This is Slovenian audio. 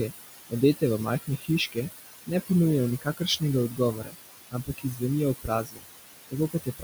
odete v majhne hiške, ne ponujajo nikakršnega odgovora, ampak izzvenijo v prazno, tako kot je